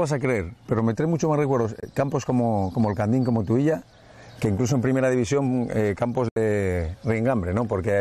vas a creer, pero me trae mucho más recuerdos. Eh, campos como, como el Candín, como Tuilla, que incluso en primera división eh, campos de ringambre, ¿no? Porque